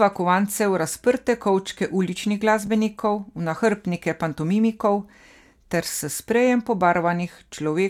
sva kovance v razprte kovčke uličnih glasbenikov, v nahrbtnike pantomimikov ter s sprejem pobarvanih človekov